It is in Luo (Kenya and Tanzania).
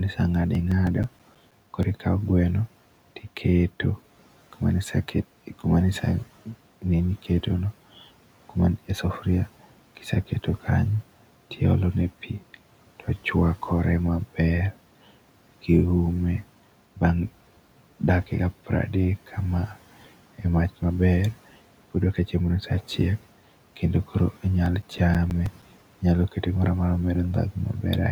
ne ise ng'ado ing'ado, koro ikawo gweno, to iketo kuma ne ka iseketo kanyo to iolone pi to ochuakore maber ka iume. Bang' dakika piero adek kama, emach maber iyudo ka chiemono ochiek kendo koro inyalo chame iketone gik mamedo ndhadhu maber